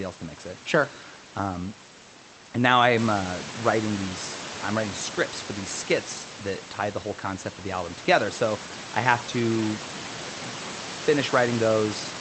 else to mix it. Sure. Um, and now I'm uh, writing these. I'm writing scripts for these skits that tie the whole concept of the album together. So I have to finish writing those,